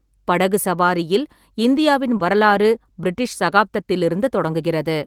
படகு சவாரியில் இந்தியாவின் வரலாறு பிரிட்டிஷ் சகாப்தத்திலிருந்து தொடங்குகிறது.